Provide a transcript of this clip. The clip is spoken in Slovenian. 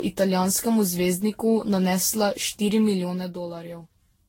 italijanskemu zvezdniku nanesla štiri milijone dolarjev.